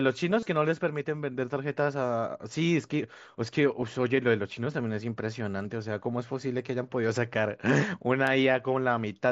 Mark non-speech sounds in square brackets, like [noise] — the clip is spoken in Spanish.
los chinos que no les permiten vender tarjetas a... Sí, es que, es que, ush, oye, lo de los chinos también es impresionante. O sea, ¿cómo es posible que hayan podido sacar [laughs] una IA con la mitad